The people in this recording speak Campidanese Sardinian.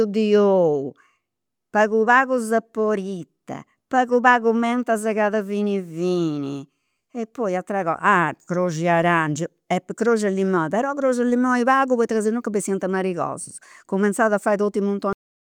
di ou, pagu pagu saporita, pagu pagu menta segada fini fini, e poi atera cosa croxu de arangiu e croxu de limoni, però croxu de limoni pagu poita sennò bessiant marigosus, cumenzat a fai totus i' muntoneddus in